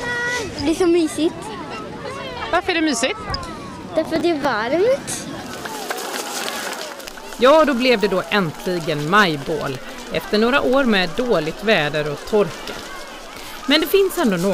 Det är så mysigt. Varför är det mysigt? Därför det är varmt. Ja, då blev det då äntligen majbål efter några år med dåligt väder och torka. Men det finns ändå